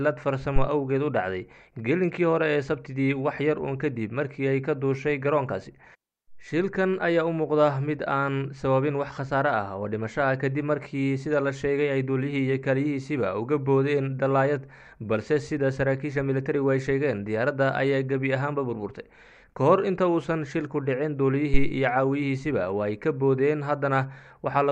cillad farsamo awgeed u dhacday gelinkii hore ee sabtidii wax yar uun kadib markii ay ka duushay garoonkaasi shilkan ayaa u muuqda mid aan sababin wax khasaare ah oo dhimasho ah kadib markii sida la sheegay ay duulihii iyo kaliyihiisiba uga boodeen dallaayad balse sida saraakiisha militarigu ay sheegeen diyaaradda ayaa gebi ahaanba burburtay ka hor inta uusan shilku dhicin duuliyihii iyo caawiyihiisiba waa ay ka boodeen haddana waxaa